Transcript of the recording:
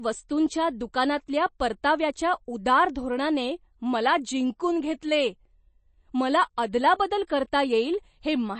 वस्तूंच्या दुकानातल्या परताव्याच्या उदार धोरणाने मला जिंकून घेतले, मला अदलाबदल करता येईल हे माहित